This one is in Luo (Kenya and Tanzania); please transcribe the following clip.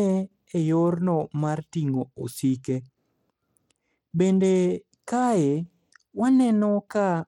e yorno mar tin'go osike. Bende kae waneno ka